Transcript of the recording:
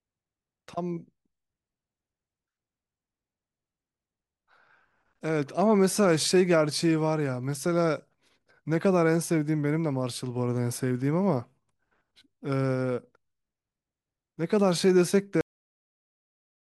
Tam evet ama mesela şey gerçeği var ya. Mesela ne kadar en sevdiğim benim de Marshall bu arada en sevdiğim ama eee, ne kadar şey desek de